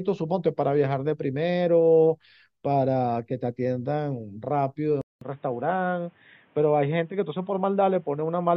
suponte, para viajar de primero, para que te atiendan rápido en un restaurante. Pero hay gente que entonces por maldad le pone una mala